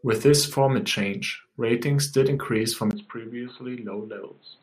With this format change, ratings did increase from its previously low levels.